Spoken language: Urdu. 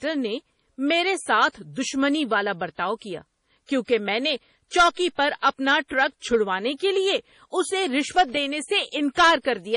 نے میرے ساتھ دشمنی والا برتاؤ کیا کیونکہ میں نے چوکی پر اپنا ٹرک چھڑوانے کے لیے اسے رشوت دینے سے انکار کر دیا